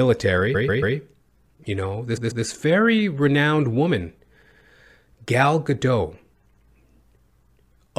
military, you know, this very renowned woman, Gal Gadot,